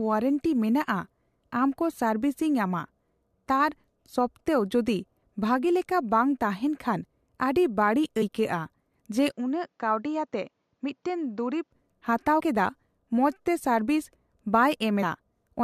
warranty ᱢᱮᱱᱟᱜᱼᱟ ᱟᱢᱠᱚ servicing ᱟᱢᱟ ᱛᱟᱨ ᱥᱚᱯᱛᱮᱣ ᱡᱩᱫᱤ ᱵᱷᱟᱜᱤ ᱞᱮᱠᱟ ᱵᱟᱝ ᱛᱟᱦᱮᱱ ᱠᱷᱟᱱ ᱟᱹᱰᱤ ᱵᱟᱹᱲᱤᱡ ᱟᱹᱭᱠᱟᱹᱜᱼᱟ ᱡᱮ ᱩᱱᱟᱹᱜ ᱠᱟᱣᱰᱤ ᱟᱛᱮᱜ ᱢᱤᱫᱴᱮᱱ ᱫᱩᱨᱤᱵ ᱦᱟᱛᱣ ᱠᱮᱫᱟ ᱢᱚᱪᱛᱮ ᱥᱟᱨᱵᱤᱥᱵᱟᱭ ᱮᱢ ᱮᱫᱟ